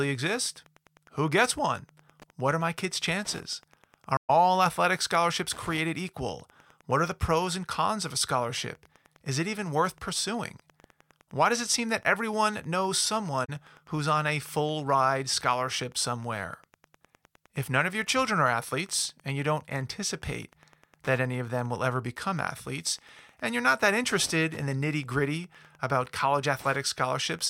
exist? Who gets one? What are my kids' chances? Are all athletic scholarships created equal? What are the pros and cons of a scholarship? Is it even worth pursuing? Why does it seem that everyone knows someone who's on a full ride scholarship somewhere? If none of your children are athletes and you don't anticipate that any of them will ever become athletes, and you're not that interested in the nitty gritty about college athletic scholarships,